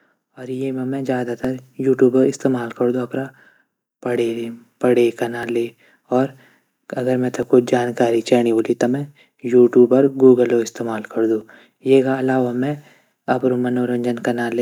अर येमा मी ज्यादातर यूट्यूब इस्तेमाल करदू अपडा पढै कनाले अर अगर मेथे कुछ जानकारी चैणी होली त मै यूट्यूबर गूगल कू इस्तेमाल करदू। एका अलावा मैं अपड मनोरंजन कनाले